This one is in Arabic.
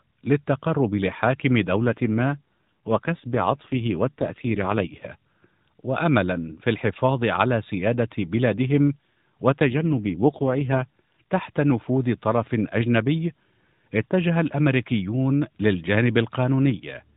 للتقرب لحاكم دولة ما وكسب عطفه والتأثير عليها، وأملا في الحفاظ على سيادة بلادهم وتجنب وقوعها تحت نفوذ طرف أجنبي اتجه الامريكيون للجانب القانوني